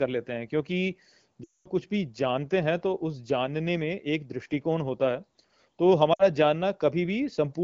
कर लेते हैं क्योंकि कुछ भी जानते हैं तो उस जानने में एक दृष्टिकोण होता है तो हमारा जानना कभी भी संपूर्ण